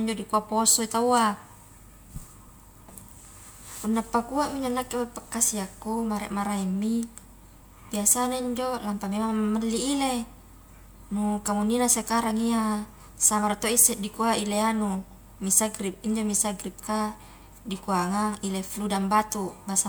injo dikua poso i taua, punnapakuami injo nakke pakkasiakku mara-maraingmi, biasana injo lapa memangma malli ile, nu kamunnina sekarang iya samara to isse dikua ile anu misagrip, injo misagripka dikuangang ile flu dan batuk bansa